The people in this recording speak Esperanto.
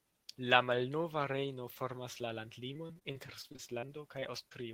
La Malnova Rejno formas la landlimon inter Svislando kaj Aŭstrio.